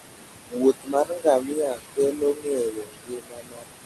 Wuoth mar ngamia kero ngeyo ngima mar thin